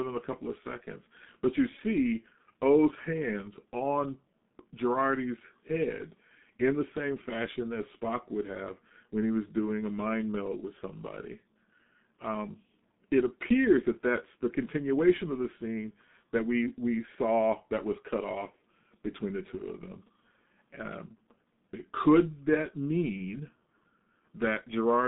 than a couple of seconds, but you see Oh's hands on Jurati's head in the same fashion that Spock would have when he was doing a mind meld with somebody. Um, it appears that that's the continuation of the scene that we we saw that was cut off between the two of them. Um, could that mean that Jurati